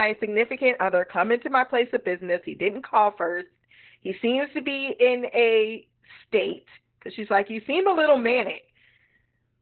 significant other come into my place of business, he didn't call first. He seems to be in a state. Cause she's like, you seem a little manic.